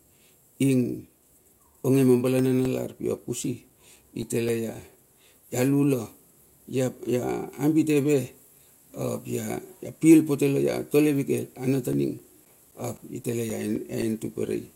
ing onge ma bala na nanalar. Pi apusi, i tale ia lula, ia ambit eve ap ia pil pote la. ia tole vike ana taning, ap itale ia en tuperei.